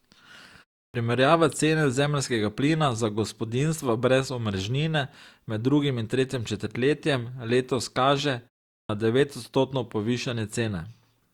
Primerjava cene zemeljskega plina za gospodinjstva brez omrežnine med drugim in tretjim četrtletjem letos kaže na devetodstotno povišanje cene.